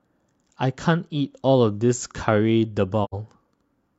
I can't eat all of this Kari Debal